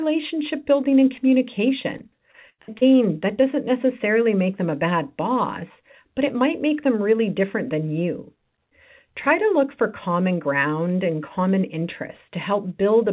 relationship building and communication. Again, that doesn't necessarily make them a bad boss, but it might make them really different than you. Try to look for common ground and common interests to help build a